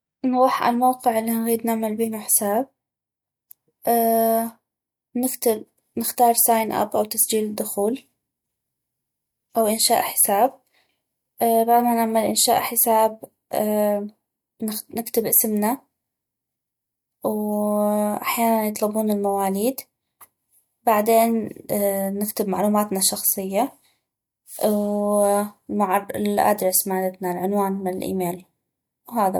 نغوح عل موقع الي نغيد نعمل بينو حساب نكتب نختار ساين اب او تسجيل الدخول او انشاء حساب بعد ما نعمل انشاء حساب نكتب اسمنا واحياناً يطلبون المواليد وبعدين نكتب معلوماتنا الشخصية ومع الادرس مالتنا العنوان مال ايميل